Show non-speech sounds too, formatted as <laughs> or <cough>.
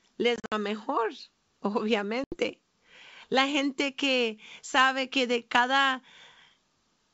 Les va mejor, <laughs> obviamente. La gente que sabe que de cada